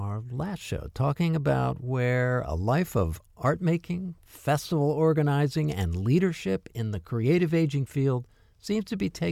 our last show talking about where a life of art making, festival organizing, and leadership in the creative aging field seems to be taking